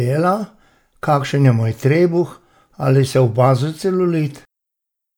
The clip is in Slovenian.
debela, kakšen je moj trebuh, ali se opazi celulit?